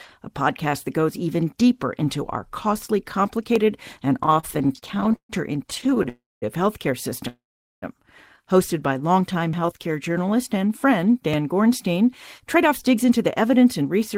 a podcast that goes even deeper into our costly, complicated, and often counterintuitive healthcare system. Hosted by longtime healthcare journalist and friend Dan Gorenstein, Trade Offs digs into the evidence and research